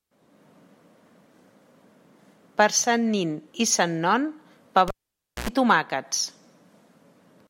Per Sant nin i Sant Non, i tomàquets.